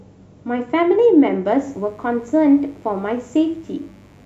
my family members were concerned for my safety